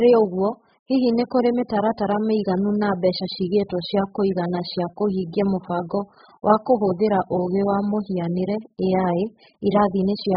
ũguo, hihi nĩ kũrĩ mĩtaratara mĩiganu na mbeca ciigĩtwo cia kũigana cia kũhingia mũbango wa kũhũthĩra ũũgĩ wa mũhianĩre(AI) irathi-inĩ cia